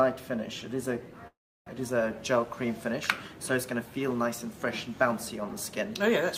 light finish. It is a it is a gel cream finish, so it's going to feel nice and fresh and bouncy on the skin. Oh yeah, that's